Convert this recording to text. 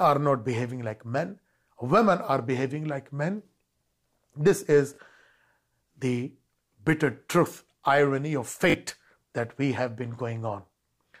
are not behaving like men. Women are behaving like men. This is the bitter truth, irony of fate that we have been going on.